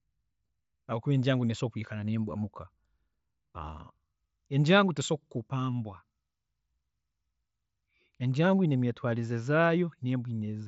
habwokuba enjaangu nesobola kwikara nembwa muka, enjaangu tesobola kukopa embwa, enjaangu eyine emyetwaarize zaayo nembwa eyine